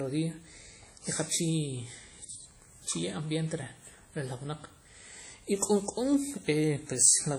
melodia y qap chii chiye' ambiente reh la reh la wunaq y q'uun q'uun e pues la